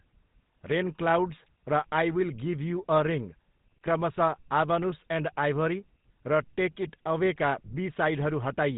'Rain clouds' र 'I will give you a ring', क्रमशः 'आबनुस एन्ड आइभोरी' र 'टेक इट अवे'का बी साइडहरू हटाइए।